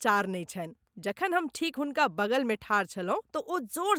नहि छन्हि । जखन हम ठीक हुनका बगलमे ठाढ़ छलहुँ तऽ ओ जोरसँ